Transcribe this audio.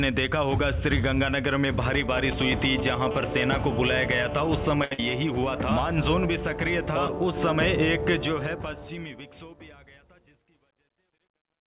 देखा होगा श्री गंगानगर में भारी बारिश हुई थी जहाँ पर सेना को बुलाया गया था उस समय यही हुआ था मानसून भी सक्रिय था उस समय एक जो है पश्चिमी विक्षोभ भी आ गया था जिसकी वजह से श्री गंगानगर में